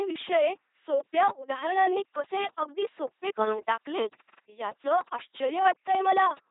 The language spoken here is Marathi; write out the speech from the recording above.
विषय सोप्या उदाहरणांनी कसे अगदी सोप्पे करून टाकलेत याचं आश्चर्य वाटतंय मला.